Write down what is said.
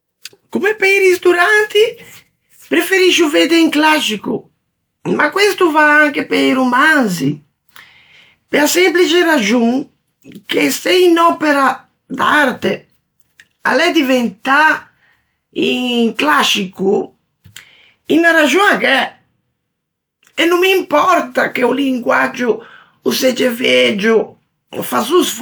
Comme pe-i ristoranti, preferiscio vedde un clascico, ma questo o va anche pe-i romanzi, pe-a semplice raxon che se unn'òpera d'arte a l'é diventâ un clascico, unna raxon a gh'é e no m'impòrta che o linguaggio o segge vegio, fasso o